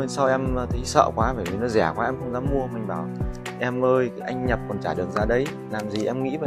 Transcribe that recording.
sau em ờ, thấy sợ quá bởi vì nó rẻ quá em không dám mua mình bảo em ơi anh nhập còn trả được ra đấy làm gì em nghĩ bây